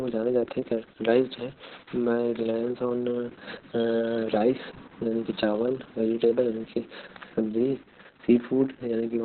ज्यादातर खाना अउ। शैली चावल म बटे होइस हवे। एहि सब